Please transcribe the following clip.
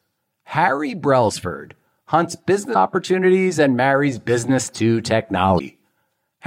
Harry Brelsford hunts business opportunities and marries business to technology.